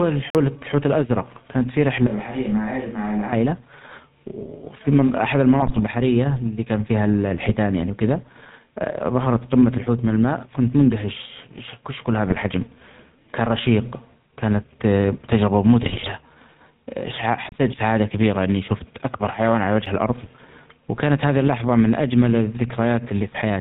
الحو-الحوت الازرق كنت في رحلة بحرية مع عيل-مع العائلة وفي أحد المناطق البحرية اللي كان فيها ال-الحيتان يعني وكده ،ظهرت قمة الحوت من الماء كنت مندهش ، إيش كل هذا الحجم كان رشيق ، كانت تجربة مدهشة، حسيت بسعادة كبيرة إني شفت أكبر حيوان علي وجهه الأرض وكانت هذه اللحظه من أجمل الذكريات اللي في حياتي